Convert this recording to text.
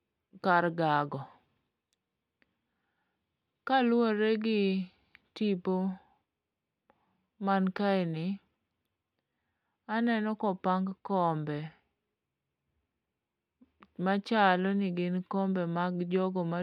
kar gago. Kaluwore gi tipo man kaeni, aneno kopang kombe machalo ni gin kombe mag jogo